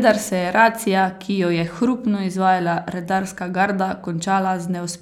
Vendar se je racija, ki jo je hrupno izvajala redarska garda, končala z